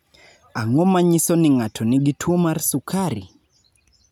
Ang�o ma nyiso ni ng�ato nigi tuo mar sukari?